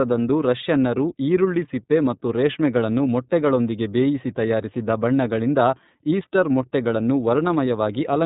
ರಷ್ಯನ್ನರು ಈರುಳ್ಳಿ ಸಿಪ್ಪೆ ಮತ್ತು ರೇಷ್ಮೆಗಳನ್ನು ಮೊಟ್ಟೆಗಳೊಂದಿಗೆ ಬೇಯಿಸಿ ತಯಾರಿಸಿದ ಬಣ್ಣಗಳಿಂದ ಈಸ್ಟರ್ ಮೊಟ್ಟೆಗಳನ್ನು ವರ್ಣಮಯವಾಗಿ